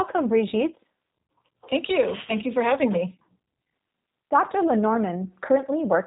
Welcome, Brigitte. Thank you. Thank you for having me. Dr. Le Normand currently works